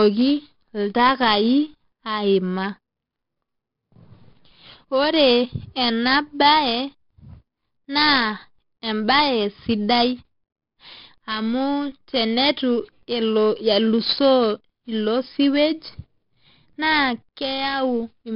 iltakai aiima ore ena bae naa ebae sidai amu teneitu elo elusoo ilo sewage naa keyau